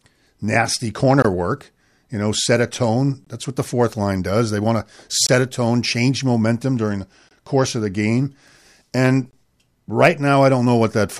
nasty corner work. You know, set a tone. That's what the fourth line does. They want to set a tone, change momentum during the course of the game, and Right now, I don't know what that